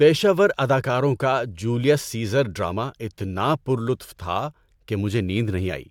پیشہ ور اداکاروں کا جولیس سیزر ڈرامہ اتنا پر لطف تھا کہ مجھے نیند نہیں آئی۔